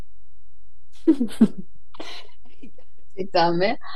Gerçekten ve